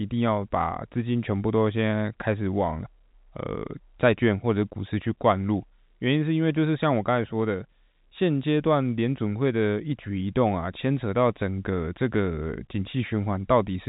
一定要把资金全部都先开始往呃债券或者股市去灌入？原因是因为就是像我刚才说的。现阶段联准会的一举一动啊，牵扯到整个这个景气循环到底是